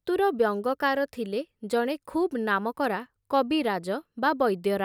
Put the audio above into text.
ଚତୁର ବ୍ୟଙ୍ଗକାର ଥିଲେ ଜଣେ ଖୁବ୍ ନାମକରା କବିରାଜ ବା ବୈଦ୍ୟରାଜ